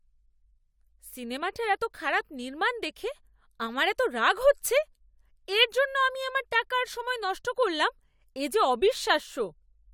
সিনেমাটার এত খারাপ নির্মাণ দেখে আমার এত রাগ হচ্ছে! এর জন্য আমি আমার টাকা আর সময় নষ্ট করলাম এ যে অবিশ্বাস্য!